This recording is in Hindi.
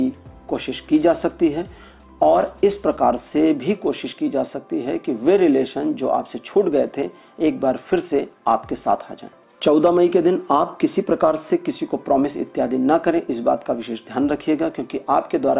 की कोशिश की जा सकती है और इस प्रकार से भी कोशिश की जा सकती है कि वे रिलेशन जो आपसे छूट गए थे एक बार फिर से आपके साथ आ जाएं। चौदह मई के दिन आप किसी प्रकार से किसी को प्रॉमिस इत्यादि ना करें इस बात का विशेष ध्यान रखिएगा क्योंकि आपके द्वारा